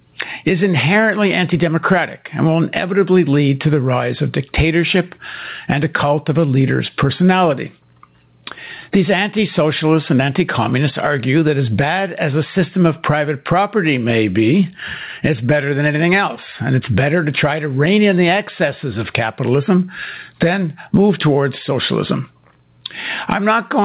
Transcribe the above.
is inherently anti democratic and will inevitably lead to the rise of dictatorship and a cult of a leader's personality. These anti socialists and anti communists argue that as bad as a system of private property may be, it's better than anything else. And it's better to try to rein in the excesses of capitalism than move towards socialism. I'm not going